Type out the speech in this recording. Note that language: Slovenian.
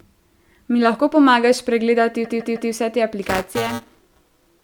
Mi lahko pomagaš pregledati vse te aplikacije?